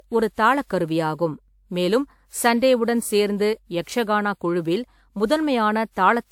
ஒரு தாளக் கருவியாகும், மேலும் சண்டேவுடன் சேர்ந்து, யக்ஷகானா குழுவில் முதன்மையான தாளத்